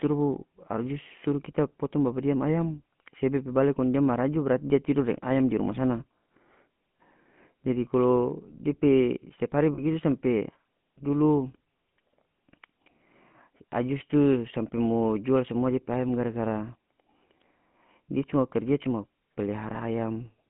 suru ajus suru kita potong babadiam ayam sebe pe bale kong dia maraju berarti dia tidor deng ayam di rumah sana jadi kalu dia pe setiap hari begitu sampe dulu ajus tuh sampe mo jual samua dia pe ayam gara-gara dia cuma kerja cuma pelihara ayam